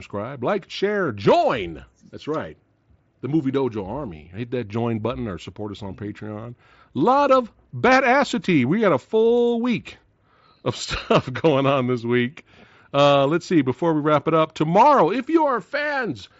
subscribe, like, share, join. That's right. The Movie Dojo Army. Hit that join button or support us on Patreon. Lot of badassity. We got a full week of stuff going on this week. Uh, let's see, before we wrap it up, tomorrow, if you are fans